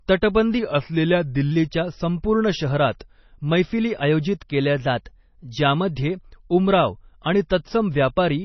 तटबंदी असलेल्या दिल्लीच्या संपूर्ण शहरात मैफिली आयोजित केल्या जात, ज्यामध्ये उमराव आणि तत्सम व्यापारी